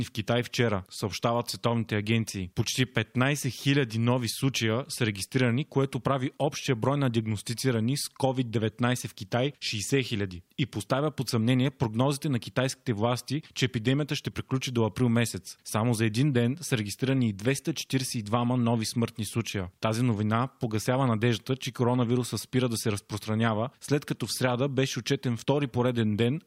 в Китай вчера, съобщават световните агенции. Почти 15 000 нови случая са регистрирани, което прави общия брой на диагностицирани с COVID-19 в Китай 60 000 и поставя под съмнение прогнозите на китайските власти, че епидемията ще приключи до април месец. Само за един ден са регистрирани и 242 нови смъртни случая. Тази новина погасява надеждата, че коронавируса спира да се разпространява, след като в сряда беше отчетен втори поред пореден ден